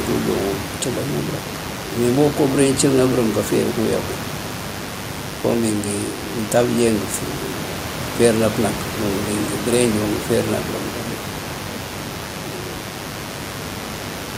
kiwujon uncíl ná bërëm. Mëëwínëmba, unko bëreŋ cílí ná bërëm kafer kuyankun. Komíink ngii untambie ngun, ngëëferná pëënak unk díngí bëreŋ dongëro ngëëferná bërëmb kado.